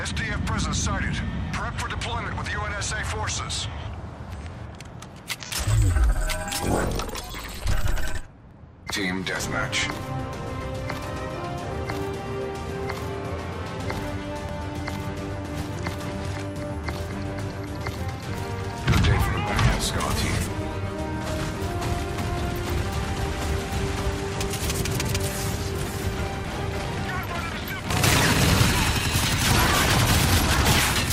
SDF presence sighted. Prep for deployment with UNSA forces. Team Deathmatch.